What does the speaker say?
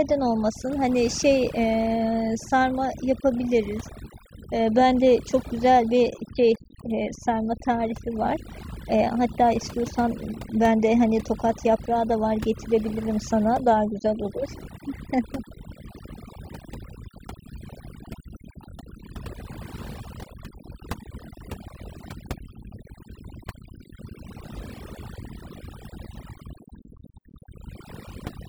neden olmasın hani şey e, sarma yapabiliriz E, ben de çok güzel bir şey e, sarma tarifi var. E, hatta istiyorsan ben de hani tokat yaprağı da var getirebilirim sana daha güzel olur.